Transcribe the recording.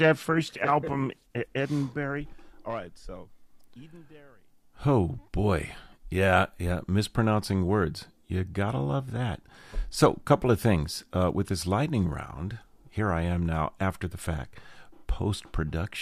that first album Edinburgh. All right. So, Edenderry Oh boy. Yeah, yeah, mispronouncing words. You gotta love that. So, couple of things uh, with this lightning round. Here I am now, after the fact, post production,